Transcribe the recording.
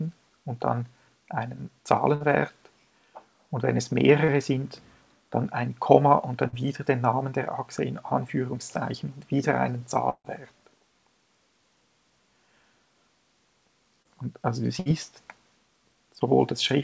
und dann einen Zahlenwert. Und wenn es mehrere sind, dann ein Komma und dann wieder den Namen der Achse in Anführungszeichen und wieder einen Zahlenwert. Und also du siehst sowohl das